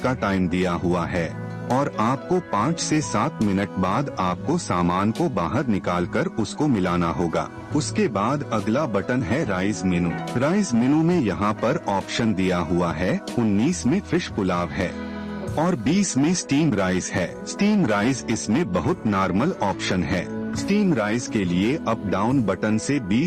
का टाइम दिया हुआ है और आपको पाँच से सात मिनट बाद आपको सामान को बाहर निकाल कर उसको मिलाना होगा उसके बाद अगला बटन है राइस मेनू राइस मेनू में यहाँ पर ऑप्शन दिया हुआ है 19 में फिश पुलाव है और 20 में स्टीम राइस है स्टीम राइस इसमें बहुत नॉर्मल ऑप्शन है स्टीम राइस के लिए अप डाउन बटन से 20